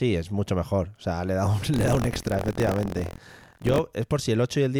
Sí, es mucho mejor. O sea, le da un, le da un extra, efectivamente. Yo, es por si el 8 y el